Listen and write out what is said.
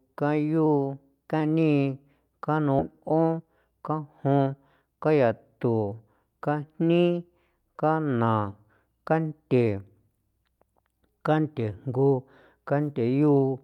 kan yu, kan nii, kan nu, kan'on, kan jngu, kan yathu, kan jni, kan naa, kanthe, kanthe jngu, kanthe yu,